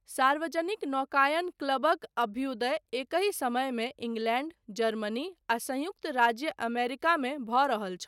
सार्वजनिक नौकायन क्लबक अभ्युदय एकहि समयमे इंग्लैण्ड, जर्मनी आ संयुक्त राज्य अमेरिका मे भऽ रहल